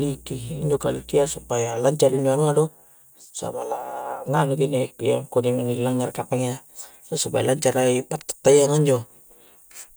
kaliki', injo' kaliki' ya supaya lancarki na anua' do samalang nganu' ki inni' lange' kapang' ya nu' supaya lancara'i patta'taiang anjo'